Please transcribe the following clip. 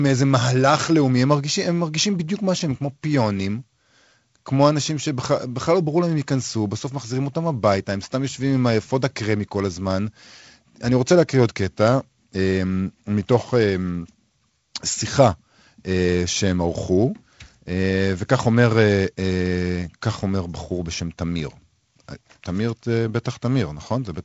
מאיזה מהלך לאומי, הם מרגישים, הם מרגישים בדיוק מה שהם, כמו פיונים. כמו אנשים שבכלל לא ברור להם אם ייכנסו, בסוף מחזירים אותם הביתה, הם סתם יושבים עם האפוד הקרמי כל הזמן. אני רוצה להקריא עוד קטע אה, מתוך אה, שיחה אה, שהם ערכו, אה, וכך אומר, אה, אה, אומר בחור בשם תמיר. אה, תמיר, בטח תמיר, נכון? זה